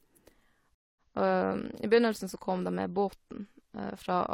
Og i begynnelsen så kom dem med båten fra